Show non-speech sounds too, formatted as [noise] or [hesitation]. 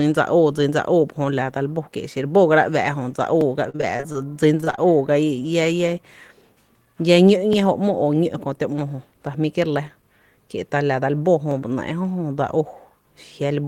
dsin dsa óó dsín dsa óó la dsal bó, kie’ xire re bógara uⱥⱥ’ jö dsa óó ga uⱥⱥ’ dsin dse óó ga iá [hesitation] iá ñó’ ‘ñéé jó ‘mo o ño’ kö to ‘mo jö, kie’ ta la dal bó jö ba jö da óó, xiro jia’ re